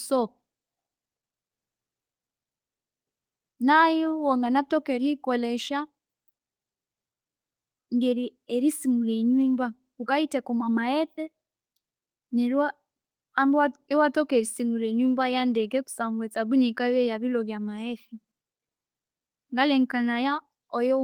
soap nayu wanginathoka eriyikolesya ngeri erisimura enyumba. Wukayitheka omwamaghetse neru iwa ambi iwathoka erisimura enyumba yandeke kusangwa esabuni yikabya iyabilhobya amaghetse. Ngalengekanaya oyo